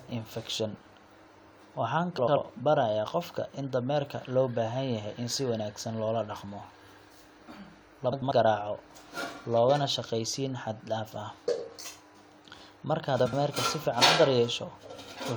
infekshan. Waxaan kaloo barayaa qofka in dameerka loo baahan yahay in si wanaagsan loola dhaqmo looma garaaco, loogana shaqaysiin xad-dhaaf ah. Markaad dameerka si fiican u daryeesho,